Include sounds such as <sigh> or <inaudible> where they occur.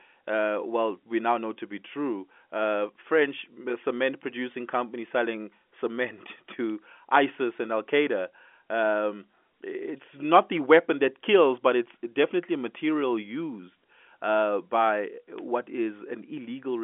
uh, well, we now know to be true. Uh, French uh, cement producing company selling cement <laughs> to ISIS and Al Qaeda. Um, it's not the weapon that kills, but it's definitely a material used uh, by what is an illegal